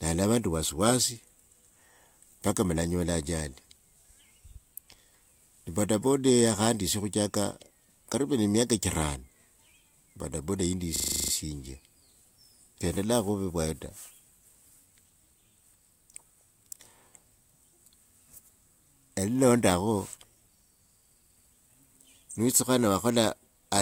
nalava nende wasi wasi mpaka mulanyola ajali. Bodaboda eyo yakhandisia khuchaka, karibu ne miaka chirano, bodaboda yindisinja. Sendolakho vuvi vwayo ta. E lilondakho ni witsukhana wakhola